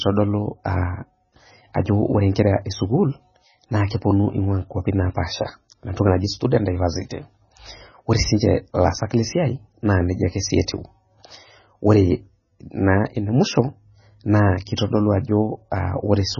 naitodolu ajo ore enkera esukul na keponu ingua wuetin napaasha, ore siinche laasak esiai na nejia ake etiu, ore enemwisho na kitadolu ajo ore